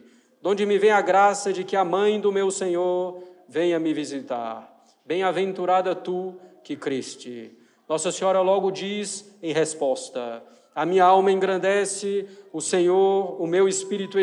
Donde me vem a graça de que a mãe do meu Senhor venha me visitar. Bem-aventurada tu que criste. Nossa Senhora logo diz em resposta: A minha alma engrandece o Senhor, o meu espírito